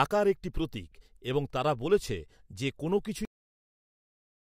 ডাকার একটি প্রতীক, এবং তারা বলেছে যে কোন কিছুই